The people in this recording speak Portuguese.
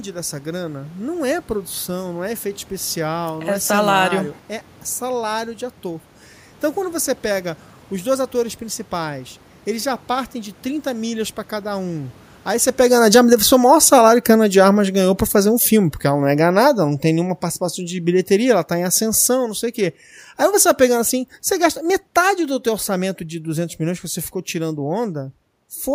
dessa grana não é produção, não é efeito especial, não é, é salário. salário. É salário de ator. Então, quando você pega os dois atores principais, eles já partem de 30 milhas para cada um. Aí você pega a Ana de Armas, deve ser o maior salário que a Ana de Armas ganhou para fazer um filme, porque ela não é ganada, não tem nenhuma participação de bilheteria, ela tá em ascensão, não sei o quê. Aí você vai pegando assim, você gasta metade do teu orçamento de 200 milhões que você ficou tirando onda